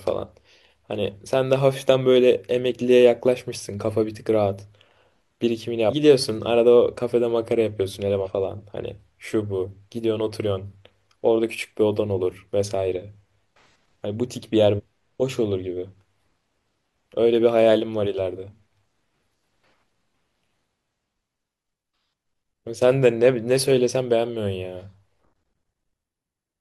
falan. Hani sen de hafiften böyle emekliliğe yaklaşmışsın. Kafa bir tık rahat. Birikimini gidiyorsun arada o kafede makara yapıyorsun elemanlarla falan. Hani şu bu. Gidiyorsun oturuyorsun. Orada küçük bir odan olur vesaire. Hani butik bir yer Hoş olur gibi. Öyle bir hayalim var ileride. Ama Sen de ne, ne söylesem beğenmiyorsun ya.